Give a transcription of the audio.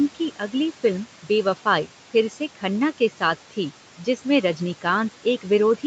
उनकी अगली फ़िल्म बेवफ़ाई फिर से खन्ना के साथ थी, जिसमें रजनीकांत एक विरोधी